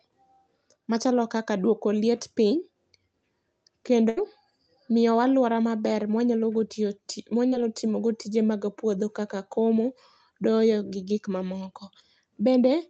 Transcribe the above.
machalo kaka duoko liet piny kendo miyowa aluora maber mawanyalo go tiyo, mawanyalo timo go tije mag puodho kaka komo, doyo gi gik mamoko. Bende